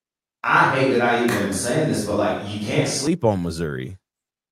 I hate that I even am saying this, but like, you can't sleep on Missouri.